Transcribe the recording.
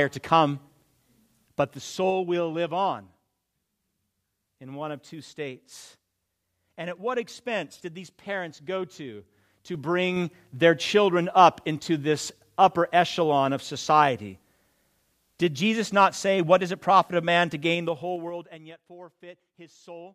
to come. But the soul will live on in one of two states. And at what expense did these parents go to to bring their children up into this upper echelon of society? Did Jesus not say, What does it profit a man to gain the whole world and yet forfeit his soul?